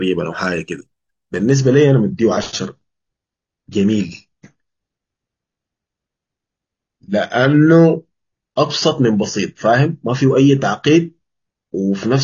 تقريبا او حاجه كده بالنسبه لي انا مديه 10 جميل لانه ابسط من بسيط فاهم ما فيه اي تعقيد وفي نفس